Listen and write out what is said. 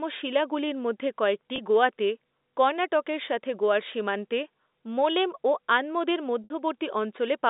শিলাগুলির মধ্যে কয়েকটি, গোয়াতে, কর্ণাটকের সাথে গোয়ার সীমান্তে, মোলেম ও আনমোদের মধ্যবর্তী অঞ্চলে